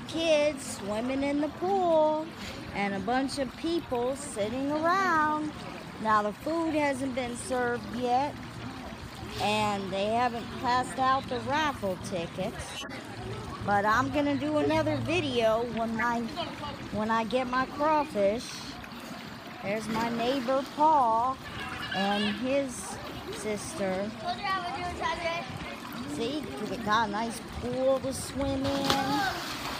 kids swimming in the pool and a bunch of people sitting around. Now the food hasn't been served yet and they haven't passed out the raffle tickets. But I'm gonna do another video when my when I get my crawfish. There's my neighbor, Paul, and his sister. See, they got a nice pool to swim in.